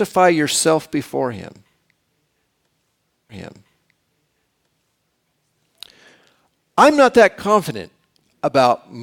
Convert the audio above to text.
yourself before Him? I'm not that confident about